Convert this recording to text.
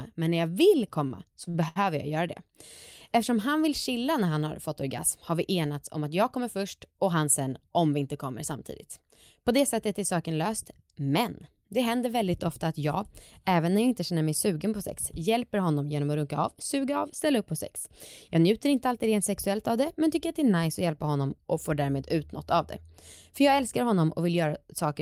men när jag vill komma så behöver jag göra det. Eftersom han vill chilla när han har fått orgasm har vi enats om att jag kommer först och han sen om vi inte kommer samtidigt. På det sättet är saken löst, men det händer väldigt ofta att jag, även när jag inte känner mig sugen på sex, hjälper honom genom att runka av, suga av, ställa upp på sex. Jag njuter inte alltid rent sexuellt av det, men tycker att det är nice att hjälpa honom och får därmed ut något av det. För jag älskar honom och vill göra saker